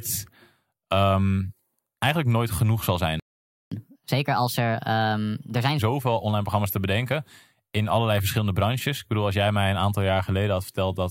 ehm, eigenlijk nooit genoeg zal zijn. Zeker als er, ehm, er zijn zoveel online programma's te bedenken in allerlei verschillende branches. Ik bedoel, als jij mij een aantal jaar geleden had verteld dat